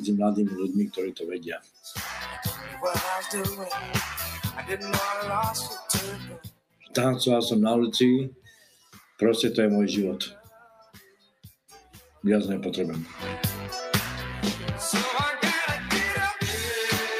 medzi mladými ľuďmi, ktorí to vedia. Tancoval som na ulici, proste to je môj život. gwiazdnym no potrzebem.